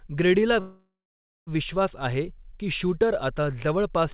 ग्रेडीला विश्वास आहे की शूटर आता जवळपासच्या